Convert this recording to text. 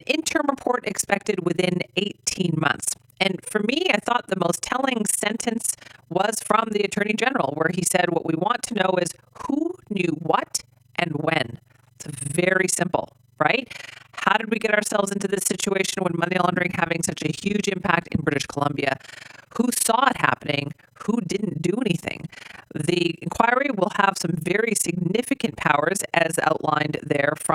interim report expected within 18 months. And for me, I thought the most telling sentence was from the Attorney General, where he said, What we want to know is who knew what and when. It's very simple, right? How did we get ourselves into this situation when money laundering having such a huge impact in British Columbia? who saw it happening, who didn't do anything. The inquiry will have some very significant powers, as outlined there from